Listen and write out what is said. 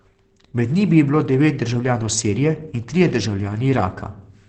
Med njimi je bilo devet državljanov Sirije in trije državljani Iraka.